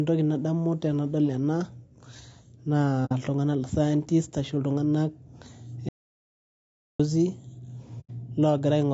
entoki nadamu tenadol ena naa iltung'anak scientiest ashu iltung'anak uchunguzi logira aing'orr